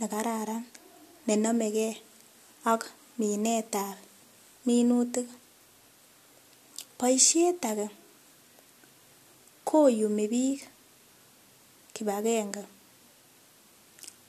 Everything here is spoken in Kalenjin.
nekararan nenomegee ak minetab minutik. Boisiet ake koyumii biik kipakenge